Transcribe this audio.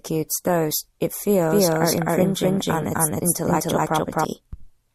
those it feels are infringing on its intellectual property.